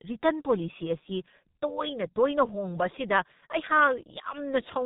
return policy ꯑꯁꯤ ꯇꯣꯏꯅ ꯇꯣꯏꯅ ꯍꯣꯡꯕ ꯑꯁꯤꯗ ꯑꯩꯍꯥꯛ ꯌꯥꯝꯅ